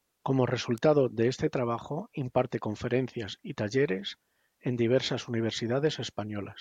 Como resultado de este trabajo imparte conferencias y talleres en diversas universidades españolas.